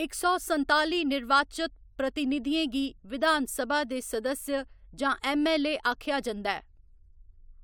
इस सौ संताली निर्वाचत प्रतिनिधियें गी विधान सभा दे सदस्य जां ऐम्म.ऐल्ल.ए. आखेआ जंदा ऐ।